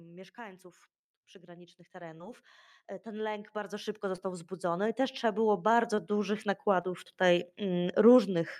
mieszkańców przygranicznych terenów. Ten lęk bardzo szybko został wzbudzony i też trzeba było bardzo dużych nakładów tutaj mm, różnych